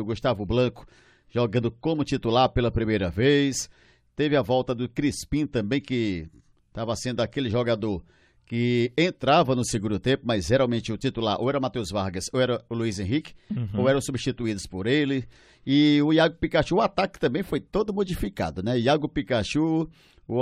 o Gustavo Blanco jogando como titular pela primeira vez. Teve a volta do Crispim também que estava sendo aquele jogador que entrava no segundo tempo, mas geralmente o titular ou era Matheus Vargas ou era o Luiz Henrique, uhum. ou eram substituídos por ele. E o Iago Pikachu, o ataque também foi todo modificado, né? Iago Pikachu, o